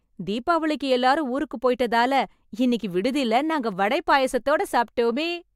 தீபாவளிக்கு எல்லாரும் ஊருக்கு போய்ட்டதால, இன்னிக்கி விடுதில நாங்க வடை பாயாசத்தோட சாப்ட்டோமே...